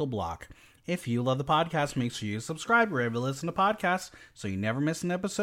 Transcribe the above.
Block. If you love the podcast, make sure you subscribe wherever you listen to podcasts so you never miss an episode